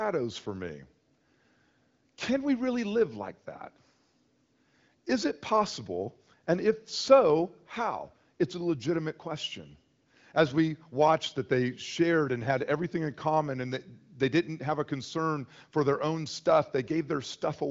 shadows for me. Can we really live like that? Is it possible? And if so, how? It's a legitimate question. As we watched that they shared and had everything in common and that they didn't have a concern for their own stuff, they gave their stuff